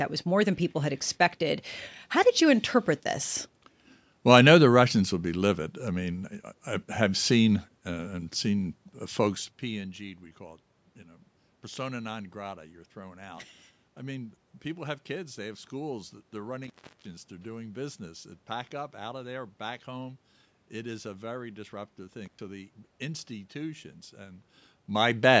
That was more than people had expected. How did you interpret this? Well, I know the Russians will be livid. I mean, I have seen uh, and seen folks PNG'd, we call it, you know, persona non grata, you're thrown out. I mean, people have kids, they have schools, they're running agents, they're doing business. Pack up, out of there, back home. It is a very disruptive thing. So the institutions, and my bet,